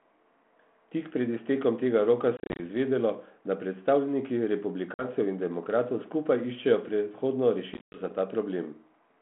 Tik pred iztekom tega roka se je izvedelo, da predstavniki republikancev in demokratov skupaj iščejo prehodno rešitev za ta problem.